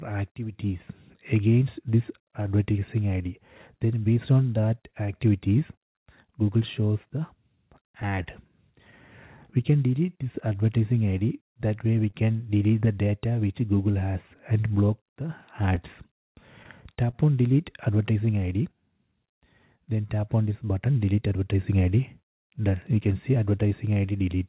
activities against this advertising ID. Then based on that activities, Google shows the ad. We can delete this advertising ID. That way we can delete the data which Google has and block the ads. Tap on delete advertising ID. Then tap on this button delete advertising ID. Done. You can see advertising ID deleted.